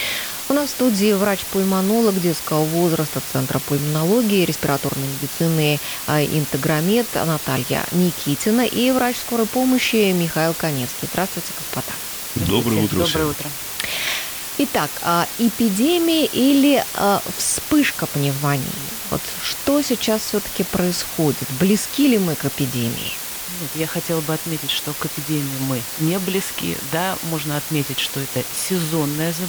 У нас в студии врач-пульмонолог детского возраста Центра пульмонологии, респираторной медицины а, интегромед Наталья Никитина и врач скорой помощи Михаил Коневский. Здравствуйте, господа. Здравствуйте. Доброе утро. Доброе утро. Итак, а, эпидемия или а, вспышка пневмонии? Вот что сейчас все-таки происходит? Близки ли мы к эпидемии? Нет, я хотела бы отметить, что к эпидемии мы не близки. Да, можно отметить, что это сезонная